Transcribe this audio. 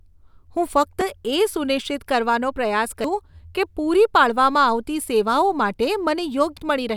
હું ફક્ત એ સુનિશ્ચિત કરવાનો પ્રયાસ છું કે પૂરી પાડવામાં આવતી સેવાઓ માટે મને યોગ્ય કિંમત મળી